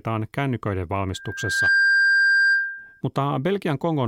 tarvitaan kännyköiden valmistuksessa. Mutta Belgian Kongon